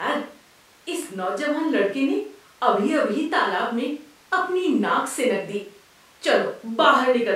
یار! اس نوجوان لڑکے نے ابھی ابھی تالاب میں اپنی ناک سنک دی۔ چلو باہر نکلتے